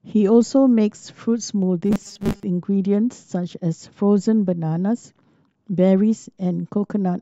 he also makes fruit smoothies with ingredients such as frozen bananas berries and coconut